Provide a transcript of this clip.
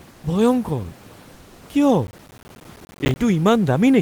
ভয়ংকৰ? কিয়? এইটো ইমান দামী